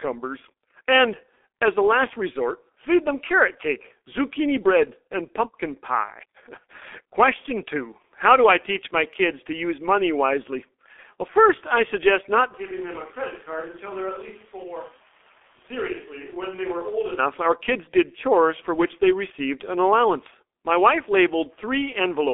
cucumbers. And, as a last resort, feed them carrot cake, zucchini bread, and pumpkin pie. Question two How do I teach my kids to use money wisely? Well, first, I suggest not giving them a credit card until they're at least four. Seriously, when they were old enough, our kids did chores for which they received an allowance. My wife labeled three envelopes